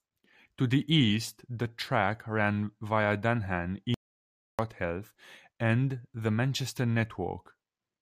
To the east, the track ran via Dunham Broadheath and the Manchester network.